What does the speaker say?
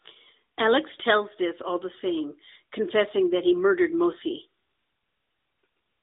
Alex tells this all the same confessing that he murdered Mosi.